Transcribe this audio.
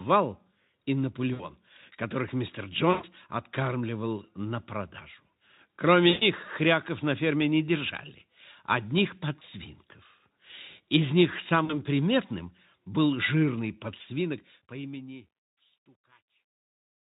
обвал и Наполеон, которых мистер Джонс откармливал на продажу. Кроме них хряков на ферме не держали, одних подсвинков. Из них самым приметным был жирный подсвинок по имени Стукач,